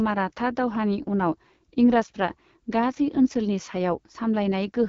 माराठा दावहानि उनाव, इंराजफ्रा गासै ओनसोलनि सायाव सामलायनाय